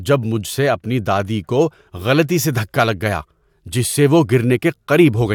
جب مجھ سے اپنی دادی کو غلطی سے دھکا لگ گیا جس سے وہ گرنے کے قریب ہو